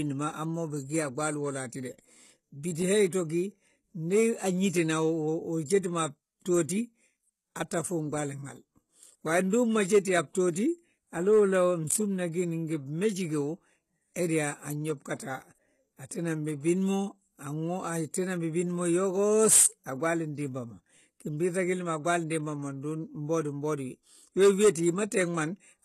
wiindi ma hamma biga a ɓaali wolla hatíde. Bíti hee to gí nda añitina, ujetima btooti, aa tta fuuŋi ɓaalin hal. Waayi ndu uu mma jéti a btooti, haloolo unsúmna gí ngi uméji gíw, hede anñób ga taa. Atinan bi bin mo, yogoos a ɓaalin diimba ma, ginbiiŧa gilli ma a ɓaalin diimba ma mboodi mboodi wi. We wéeti hi ma teeŋman